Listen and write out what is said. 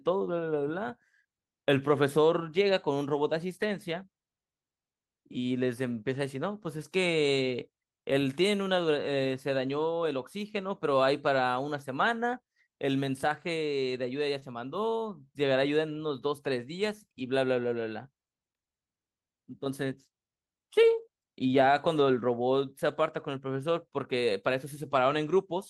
todos, bla, bla, bla. bla. El profesor llega con un robot de asistencia y les empieza a decir, no, pues es que él tiene una, dura- eh, se dañó el oxígeno, pero hay para una semana, el mensaje de ayuda ya se mandó, llegará ayuda en unos dos, tres días y bla, bla, bla, bla, bla. Entonces, sí, y ya cuando el robot se aparta con el profesor, porque para eso se separaron en grupos,